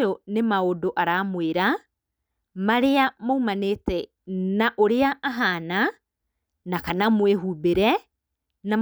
ũyũ nĩ maũndũ aramwĩra marĩa maumanĩte na ũrĩa ahana, na kana mwĩhumbĩre na